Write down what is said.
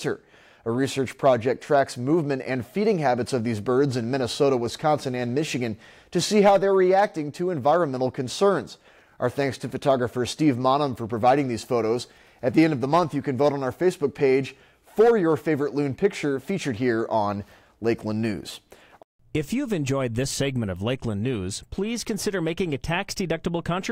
A research project tracks movement and feeding habits of these birds in Minnesota, Wisconsin, and Michigan to see how they're reacting to environmental concerns. Our thanks to photographer Steve Maanum for providing these photos. At the end of the month, you can vote on our Facebook page for your favorite loon picture featured here on Lakeland News. If you've enjoyed this segment of Lakeland News, please consider making a tax-deductible